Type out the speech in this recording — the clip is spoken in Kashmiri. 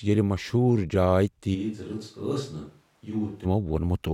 ییٚلہ مشہور جاے تیٖژ رٕژ ٲس نہٕ یوٗت تِمو ووٚنمُت